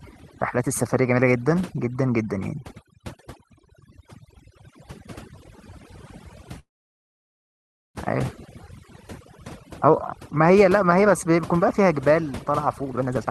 رحلات السفاري جميلة جدا جدا جدا يعني أيوه أو ما هي لا ما هي بس بيكون بقى فيها جبال طالعة فوق وجبال نازلة